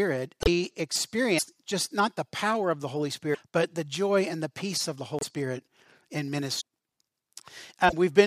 Spirit we experience just not the power of the Holy Spirit, but the joy and the peace of the Holy Spirit in ministry. we've been